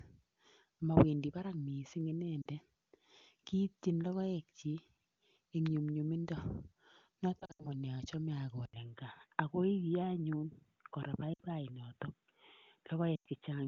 Mawendi barak mising inendet kiitchin logoekchi eng nyumnyumindo. Notok amune achame akol eng gaa. Ako iyei anyun paipai notok logoek chechang